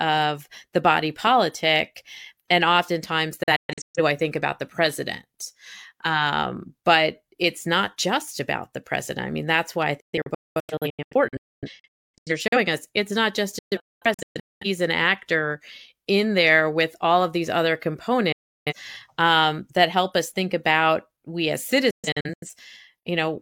of the body politic? And oftentimes that is what do I think about the president? Um, but it's not just about the president. I mean, that's why I think your book is really important because you're showing us it's not just about the president. He's an actor in there with all of these other components um, that help us think about we as citizens you know,